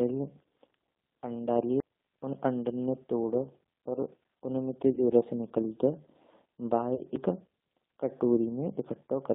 अंडा लेयो उन अंडा ने तोड़ो और उनमें ते जे रस निकलतुए बाये एक कटोरी में इकट्ठो कर